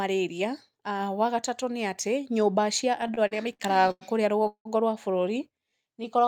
marĩria, wa gatatu nĩ atĩ, nyũmba cia andũ arĩa maikaraga kũũrĩa rũgongo rwa bũrũri, nĩ ikoragwo